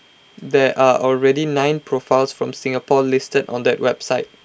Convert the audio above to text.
there are already nine profiles from Singapore listed on that website